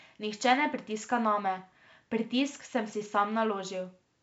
Nihče ne pritiska name, pritisk sem si sam naložil.